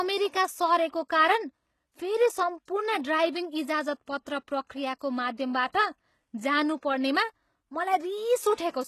America सरेको कारण फेरि सम्पूर्ण ड्राइभिङ इजाजतपत्र प्रक्रियाको माध्यमबाट जानुपर्नेमा मलाई रिस उठेको